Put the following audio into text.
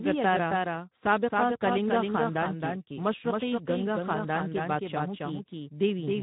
اگرتارا سابقہ کلنگا خاندان کے مشرقی گنگا خاندان کے بادشاہوں کی دیوی